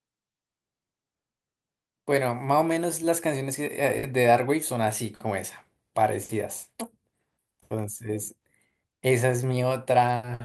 Bueno, más o menos las canciones que- eh, de Darkwave son así como esa, parecidas. Entonces, esa es mi otra